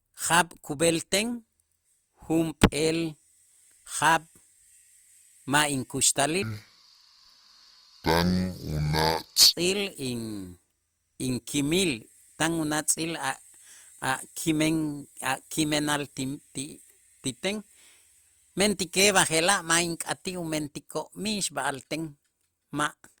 jaab' kub'el ten junp'eel jaab' ma' inkuxtalil tan unatz'il in- inkimil, tan unatz'il a- a kimen a' kimenal ti- ti- ti ten, mentäkej b'aje'laj ma' ink'atij umentikoo' mixb'a'al ten, ma'